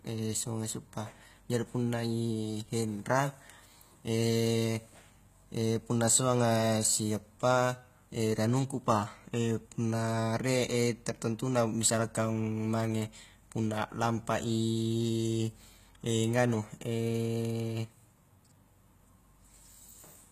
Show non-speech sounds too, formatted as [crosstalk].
[hesitation] suanga siuppa, jari punna i hendra, [hesitation] punna suanga siuppa, [hesitation] ri anungkupa [hesitation] punna rie tattentuna, misalkan mange punna lampai [hesitation] nganu,